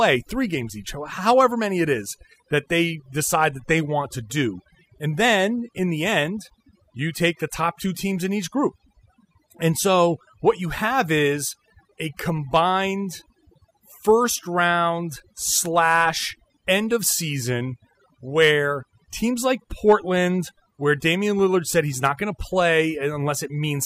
play, three games each, however many it is that they decide that they want to do. And then in the end, you take the top two teams in each group. And so what you have is a combined first round slash end of season where teams like Portland where Damian Lillard said he's not going to play unless it means